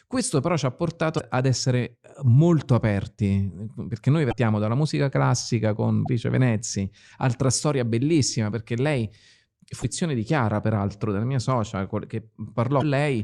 Questo però ci ha portato ad, ad essere molto aperti, perché noi trattiamo dalla musica classica con Beatrice Venezzi, altra storia bellissima, perché lei fu un'intuizione di Chiara, peraltro, della mia socia, che parlò lei,